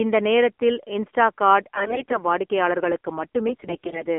இந்த நேரத்தில், இன்ஸ்டாகார்ட் அமெரிக்க வாடிக்கையாளர்களுக்கு மட்டுமே கிடைக்கிறது.